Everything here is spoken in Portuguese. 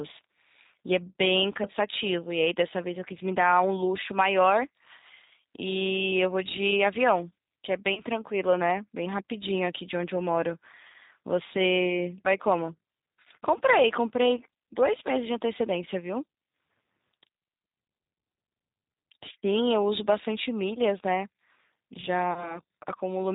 E é bem cansativo. E aí, dessa vez, eu quis me dar um luxo maior e eu vou de avião, que é bem tranquilo, né? Bem rapidinho aqui de onde eu moro. Você vai como? Comprei, comprei dois meses de antecedência, viu? Sim, eu uso bastante milhas, né? Já acumulo